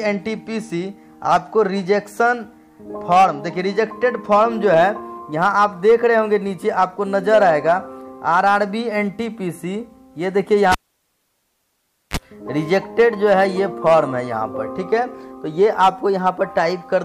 N T P C आपको rejection form देखिए rejected form जो है यहाँ आप देख रहे होंगे नीचे आपको नज़र आएगा R R B N T P C ये देखिए यहाँ रिजेक्टेड जो है ये फॉर्म है यहाँ पर ठीक है तो ये आपको यहाँ पर टाइप कर